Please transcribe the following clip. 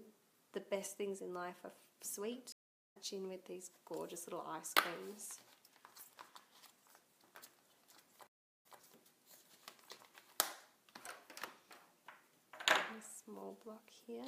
the best things in life are sweet to match in with these gorgeous little ice creams. A small block here.